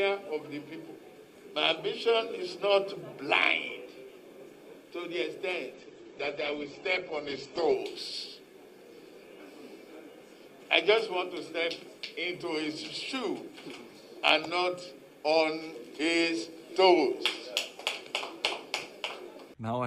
of the people. My ambition is not blind to the extent that I will step on his toes. I just want to step into his shoe and not on his toes. Now